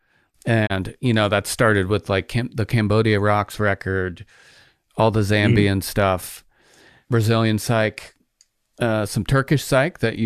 And, you know, that started with like Cam- the Cambodian Rocks record, all the mm-hmm. Zambian mm-hmm. stuff, Brazilian psych, uh, some Turkish psych that